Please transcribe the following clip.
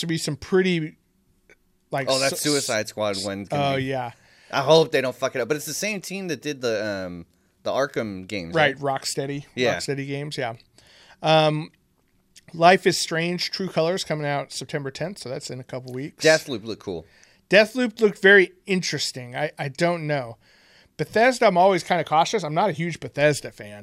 to be some pretty like oh, that su- Suicide Squad one. Oh yeah. I hope they don't fuck it up. But it's the same team that did the um, the Arkham games, right? right? Rocksteady, yeah. Rocksteady games, yeah. Um, Life is Strange: True Colors coming out September 10th, so that's in a couple weeks. Deathloop looked cool. Deathloop looked very interesting. I I don't know. Bethesda, I'm always kind of cautious. I'm not a huge Bethesda fan.